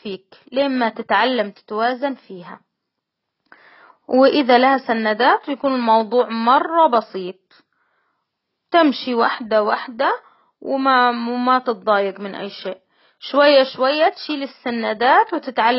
فيك، لين ما تتعلم تتوازن فيها، وإذا لا سندات يكون موضوع مرة بسيط، تمشي وحدة وحدة، وما وما تتضايق من أي شيء، شوية شوية تشيل السندات وتتعلم